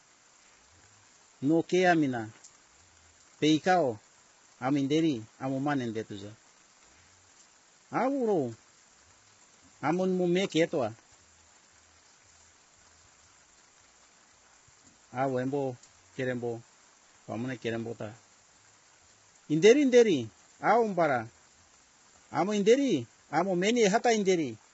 no ke amina peikawo aminderi awo mane detuza awuro amo numo me ketoa awo embo kerembo pamone rerembo ta inderi - inderi awo umbara amo inderi amo meni hata inderi